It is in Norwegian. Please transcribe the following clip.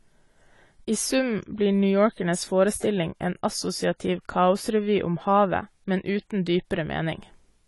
I sum blir newyorkernes forestilling en assosiativ kaosrevy om havet, men uten dypere mening.